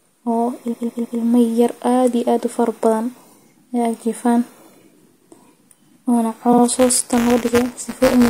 oo ilmo yaryar oo aad iyo aad u badan hos jifan. Ona lo cos hosta lo dhigay si uusan